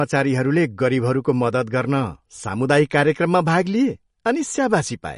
कर्मचारीहरूले गरिबहरूको मद्दत गर्न सामुदायिक कार्यक्रममा भाग लिए अनि स्याबासी पाए।